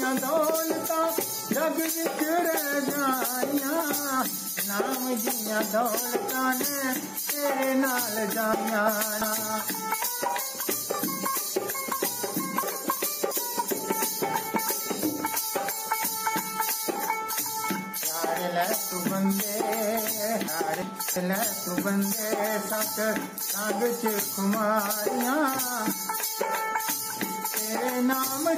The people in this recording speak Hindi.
दौलता जग विच रह नाम ਦੀਆਂ ਦੌਲਤਾਂ ਨੇ ਤੇਰੇ ਨਾਲ ਜਾਣੀਆਂ तू बंदे सार ले तू बंदे सच संग च कुमारियां तेरे नाम